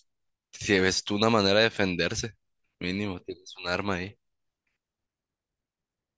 Si ves tú una manera de defenderse, mínimo, tienes un arma ahí.